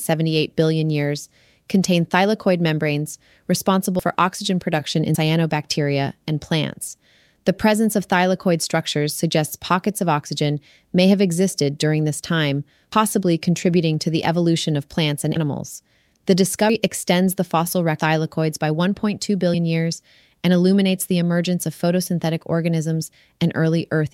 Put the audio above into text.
1.78 billion years, contain thylakoid membranes responsible for oxygen production in cyanobacteria and plants. The presence of thylakoid structures suggests pockets of oxygen may have existed during this time, possibly contributing to the evolution of plants and animals. The discovery extends the fossil record thylakoids by 1.2 billion years and illuminates the emergence of photosynthetic organisms and early Earth